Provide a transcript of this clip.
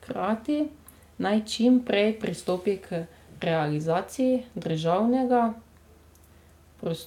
Hkrati naj čim prej pristopi k realizaciji državnega